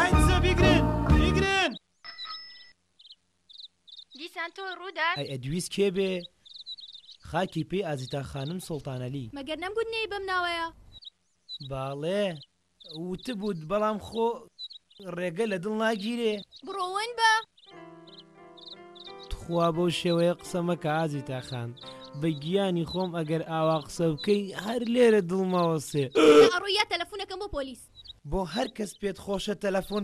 دزە بیگرێن بیگرێن دیسان تۆ ڕوودا ئەدویست کێ بێ خاکی پێی ئازیتا خانم سڵتانەلی مەگەر نەمگووت نەی بەم ناوەیە باڵێ وتە بووت بەڵام خۆ ڕێگە لە دڵ ناگیرێ بڕۆون بە تخوا بەو شێوەیە قسەمە کە ئازی تاخان. بە گیانی خۆم ئەگەر ئاوا قسە بکەی هەر لێرە دڵمەوەسێ ڕویا تەلەفونەکەم بۆ پۆلیس بۆ هەر کەس پێت خۆشە تەلەفۆن